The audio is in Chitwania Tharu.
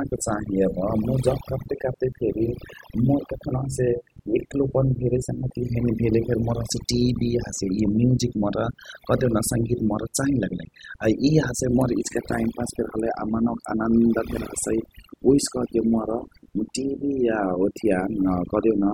चाही यब मुइ जब करते करते फेरि मोर कखनहु हसे एक्लोपन भेले सङ्‌घतीया हैन भेले फेरि मौर हसे टिभी हसे इयू म्युजिक मो कदेहुन संगीत मोर चाही लगलही। आ इ हसे मोर इचिका टाइमपास फेरि हलही । आ मनवाके आनन्द फेरि हसइ । उहेसे कहके मोर मुइ टिभी या ओथिया कदेहू न